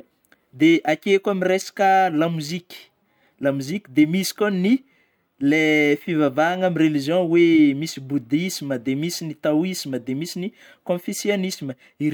dia akeo koa amin'ny resaka lamoziky, lamoziky; dia misy koa ny- ilay fivavahagna amy religion hoe misy bodisme, de misy ny taoisme, de misy koa ny confisisme